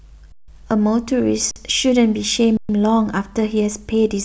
a motorist shouldn't be shamed long after he has paid his